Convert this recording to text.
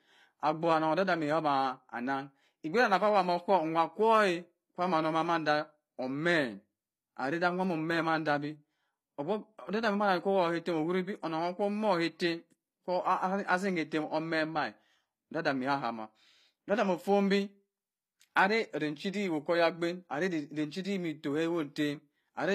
obga dani ava awowa mo ohohm nwa kwu cha amanni, manda ome ara da nwa omo mẹ manda bi odan-dami ettem owuri bi onnon fo ohowo ka ettem, kasim ettem omẹ ma, odam-danni ofon di ara aben cha odik ọnọwo ma oyabink, ara odik chi ma eto mẹ awon tam ara